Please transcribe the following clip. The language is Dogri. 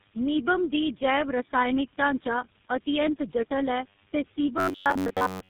मीबम दी जैव रासायनिक ढांचा अति ऐंत जटल ऐ ते सीबम शा मता